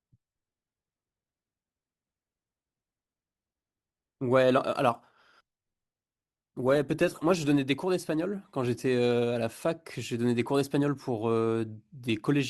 Ouais, alors, Ouais, peut-être. Moi, je donnais des cours d'espagnol. Quand j'étais euh, à la fac, j'ai donné des cours d'espagnol pour euh, des collégiens.